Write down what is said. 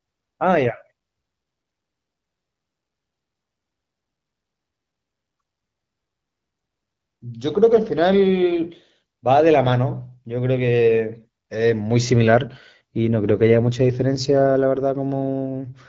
Ah, ya Yo creo que al final va de la mano. Yo creo que es muy similar y no creo que haya mucha diferencia, la verdad, como,